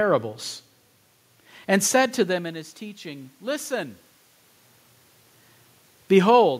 parables and said to them in his teaching, Listen, behold,